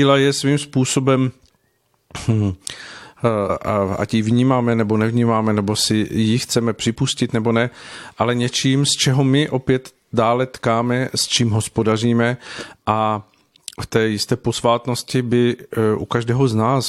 je svým způsobem hm, eh, ať ji vnímáme nebo nevnímáme, nebo si ji chceme připustit nebo ne, ale něčím, z čeho my opět dále tkáme, s čím hospodaříme a v té jisté posvátnosti by e, u každého z nás